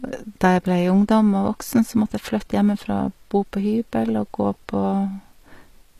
da jeg ble ungdom og voksen, så måtte jeg flytte hjemmefra og bo på hybel og gå på